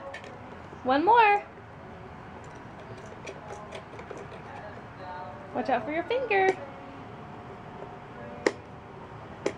One more. Watch out for your finger.